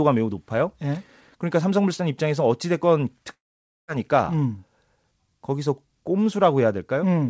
매우 높아요. 예. 그러니까 삼성물산 입장에서 어찌됐건 특허 필요하니까 음. 거기서 꼼수라고 해야 될까요? 음.